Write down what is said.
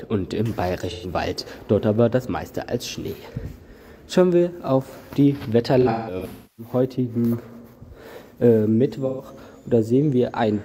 und im Bayerischen Wald. Dort aber das meiste als Schnee. Schauen wir auf die Wetterlage vom heutigen äh, Mittwoch. Da sehen wir ein